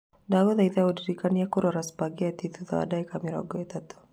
Ndagũthaitha ũndirikanie kwĩrora spaghetti thutha wa ndagĩka mĩrongo ĩtatũ